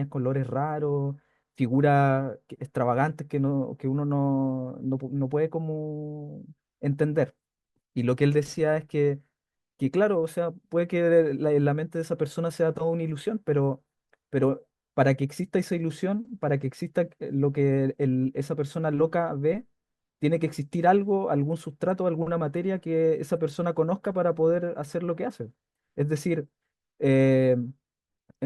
colores raros, figuras que- extravagantes que, no, que uno no, no, pu- no puede como entender. Y lo que él decía es que, que claro, o sea, puede que la, la mente de esa persona sea toda una ilusión, pero, pero para que exista esa ilusión, para que exista lo que el- esa persona loca ve, tiene que existir algo, algún sustrato, alguna materia que esa persona conozca para poder hacer lo que hace. Es decir, eh,